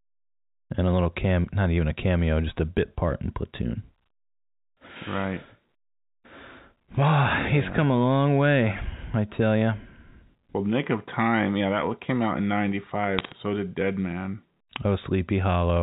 And a little cam not even a cameo, just a bit part in Platoon. Right. Wow, he's come a long way, I tell you. Well, Nick of Time, yeah, that came out in 95, so did Dead Man. Oh, Sleepy Hollow,